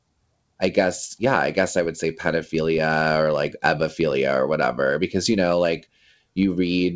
I guess, yeah, I guess I would say pedophilia or like ebophilia or whatever, because, you know, like, you read